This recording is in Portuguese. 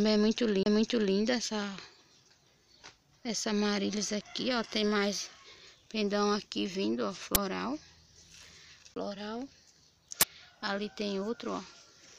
é muito linda essa essa marilis aqui, ó. Tem mais pendão aqui vindo, ó, floral. floral. Ali tem outro, ó.